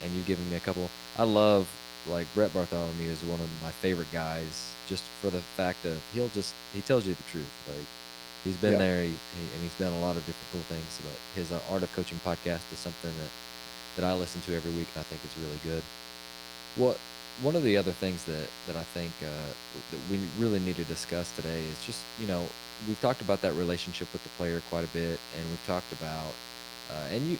and you've given me a couple. I love like Brett Bartholomew is one of my favorite guys, just for the fact of he'll just he tells you the truth. Like he's been yeah. there, he, he, and he's done a lot of different cool things. But his uh, Art of Coaching podcast is something that that I listen to every week, and I think is really good. What one of the other things that that I think uh, that we really need to discuss today is just you know we've talked about that relationship with the player quite a bit, and we've talked about uh, and you